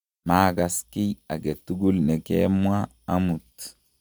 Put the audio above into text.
maakas kiy age tugul ne kemwaa amut